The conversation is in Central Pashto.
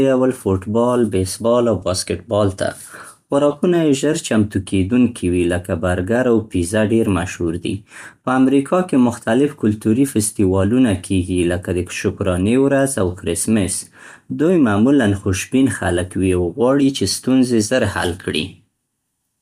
ډول فوټبال، بیسبال او باسکټبال ته. خوراکونه یې ژر چمتو کېدونکي وي، لکه برګر او پیزه ډېر مشهور دي. په امریکا کې مختلف کلتوري فستیوالونه کېږي، لکه د شکرانې ورځ او کرسمس. دوی معمولاً خوشبین خلک وي او غواړي چې ستونزې زر حل کړي.